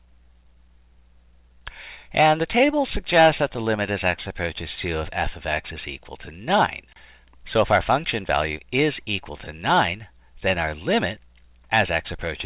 And the table suggests that the limit as x approaches 2 of f of x is equal to 9. So if our function value is equal to 9, then our limit as x approaches